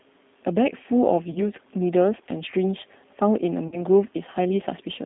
a bag full of used needles and syringes found in a mangrove is highly suspicious